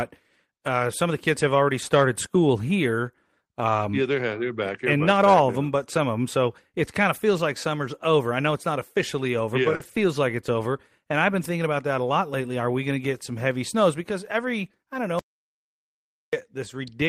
uh, some of the kids have already started school here. Um, yeah, they're they're back, Everybody's and not back all of now. them, but some of them. So it kind of feels like summer's over. I know it's not officially over, yeah. but it feels like it's over. And I've been thinking about that a lot lately. Are we going to get some heavy snows? Because every I don't know get this